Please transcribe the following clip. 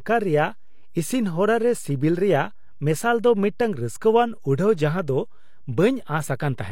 ᱨᱮᱭᱟᱜ ᱤᱥᱤᱱ ᱦᱚᱨᱟ ᱨᱮ ᱥᱤᱵᱤᱞ ᱨᱮᱭᱟᱜ ᱢᱮᱥᱟᱞ ᱫᱚ ᱢᱤᱫᱴᱟᱝ ᱨᱟᱹᱥᱠᱟᱹᱣᱟᱱ ᱩᱰᱷᱟᱣ ᱡᱟᱦᱟᱸ ᱫᱚ ᱵᱟᱹᱧ ᱟᱸᱥ ᱟᱠᱟᱱ ᱛᱟᱦᱮᱸ